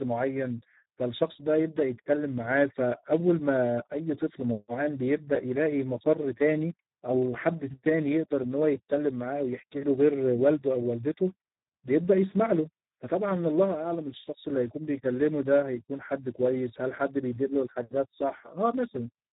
معين فالشخص ده يبدأ يتكلم معاه فاول ما اي طفل معين بيبدأ يلاقي مفر تاني او حد تاني يقدر ان هو يتكلم معاه ويحكي له غير والده او والدته بيبدأ يسمع له فطبعا الله اعلم الشخص اللي هيكون بيكلمه ده هيكون حد كويس هل حد بيدله الحاجات صح اه مثلا